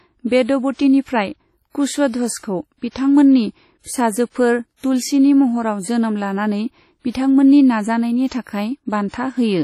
बेदबतीनिफ्राय कुशध्वजखौ बिथांमोननि फिसाजोफोर तुलसीनि महराव जोनोम लानानै बिथांमोननि नाजानायनि थाखाय बान्था होयो।